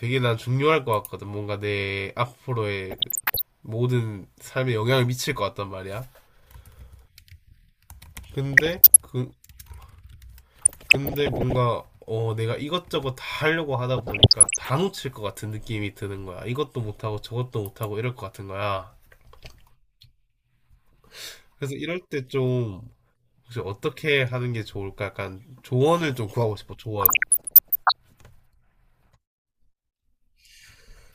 되게 난 중요할 것 같거든. 뭔가 내 앞으로의 모든 삶에 영향을 미칠 것 같단 말이야. 근데 그 근데 뭔가 어 내가 이것저것 다 하려고 하다 보니까 다 놓칠 것 같은 느낌이 드는 거야. 이것도 못하고 저것도 못하고 이럴 것 같은 거야. 그래서 이럴 때 좀 혹시 어떻게 하는 게 좋을까? 약간 조언을 좀 구하고 싶어. 조언.